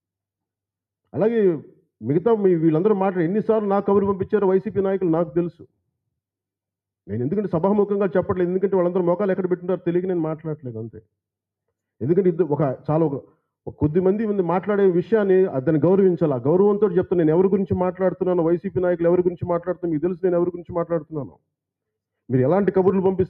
అలాగే మిగతా మీ వీళ్ళందరూ మాట్లాడి ఎన్నిసార్లు నాకు కబురు పంపించారో వైసీపీ నాయకులు నాకు తెలుసు నేను ఎందుకంటే సభాముఖంగా చెప్పట్లేదు ఎందుకంటే వాళ్ళందరూ మోకాలు ఎక్కడ పెట్టుకుంటారో తెలియక నేను మాట్లాడట్లేదు అంతే ఎందుకంటే ఇద్దరు ఒక చాలా ఒక కొద్ది మంది ఉంది మాట్లాడే విషయాన్ని దాన్ని గౌరవించాలి ఆ గౌరవంతో చెప్తాను నేను ఎవరి గురించి మాట్లాడుతున్నాను వైసీపీ నాయకులు ఎవరి గురించి మాట్లాడుతున్నాను మీకు తెలుసు నేను ఎవరి గురించి మాట్లాడుతున్నాను మీరు ఎలాంటి కబుర్లు పంపిస్తే